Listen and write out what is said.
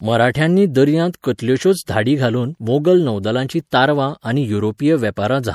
मराठ्यांनी दर्यांत कितल्योशोच धाडी घालून मोगल नौदलाचीं तारवां आनी युरोपीय वेपारी